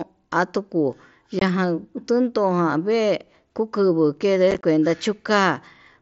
atukuu ya'ájan nduduján vee kukuvuu kende kuenta chuka'a